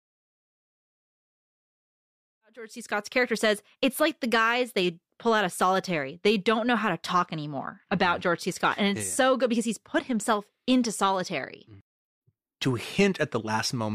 yeah, uh, in, uh, Tony Musante. Yeah. Tony Musante. He about George C. Scott's character says it's like the guys they pull out of solitary. They don't know how to talk anymore about mm. George C. Scott, and it's yeah, yeah. so good because he's put himself into solitary. Mm-hmm to hint at the last moment